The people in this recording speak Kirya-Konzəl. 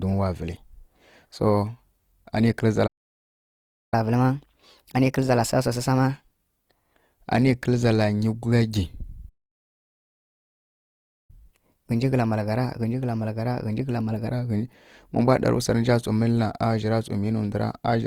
don wa vǝli so ani kǝli zala vǝlima ani kǝl zala sasása ma ani kǝli zala nyigughyi ghǝnji kala malaghari ghǝnji kala malaghari mbwa ɗari na wǝ swa tsu mǝl na aa zǝ ri tsu mǝyǝ nǝ ndara zǝ